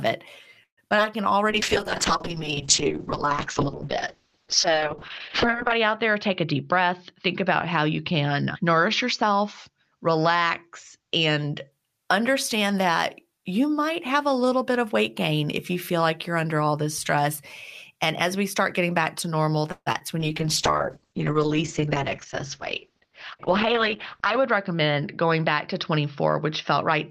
it. But I can already feel that's helping me to relax a little bit. So, for everybody out there, take a deep breath. Think about how you can nourish yourself, relax, and understand that you might have a little bit of weight gain if you feel like you're under all this stress. And as we start getting back to normal, that's when you can start, you know, releasing that excess weight. Well, Haley, I would recommend going back to 24, which felt right